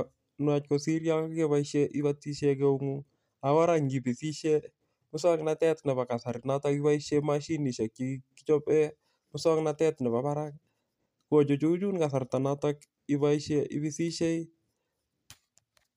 nenuach kosir Yoon kebaisien I atisien eut ng'ung. Akot ibosishei ibaisien kisak natetab kasari kichoben musuaknotet nebo barak ih kochuchun kasarta noto ibosishei